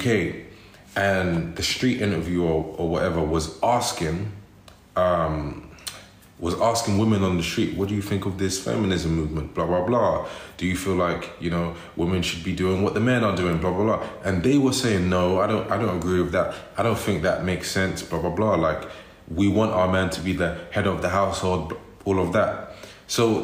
uk and the street interviewer or whatever was asking um, was asking women on the street what do you think of this feminism movement blah blah blah do you feel like you know women should be doing what the men are doing blah blah blah and they were saying no i don't i don't agree with that i don't think that makes sense blah blah blah like we want our man to be the head of the household all of that so